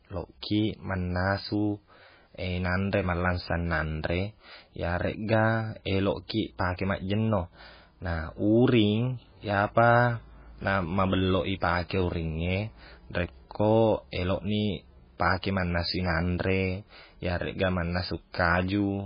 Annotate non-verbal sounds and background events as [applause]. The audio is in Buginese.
loqkiq mannasu [hesitation] nanre, mallansang nanre, iyareqga eloqkiq pake majjenno. Na uring, iyapa namabelloq i pake uring e, rekko eloqniq pake mannasu nanre, iyareqga mannasu kaju.